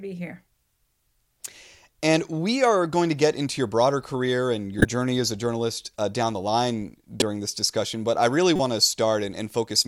be here. And we are going to get into your broader career and your journey as a journalist uh, down the line during this discussion, but I really want to start and, and focus